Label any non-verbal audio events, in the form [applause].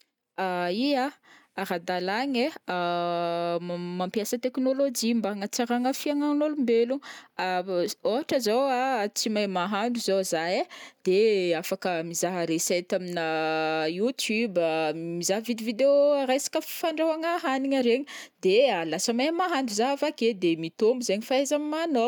[hesitation] Ya, ara-dàlagna ai [hesitation] mampiasa teknôlôjy mba hagnatsaragna fiainagn'ôlombelogno, [hesitation] ohatra zao a tsy mahay mahandro zao zah ai de afaka mizaha recette amina youtube, mizaha vidéo vidéo resaka fandrahoagna hanigny regny de [hesitation] lasa mahay mahandro zah avake de mitombo zaignY fahaiza-manaoko.